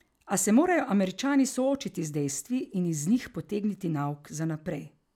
A se morajo Američani soočiti z dejstvi in iz njih potegniti nauk za naprej.